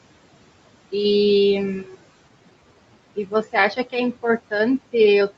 E, e você acha que é importante eu